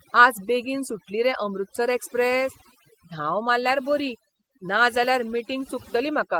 आज बेगीन सुटली रे अमृतसर एक्सप्रेस? धांव मारल्यार बरी, नाजाल्यार मीटिंग चुकतली म्हाका!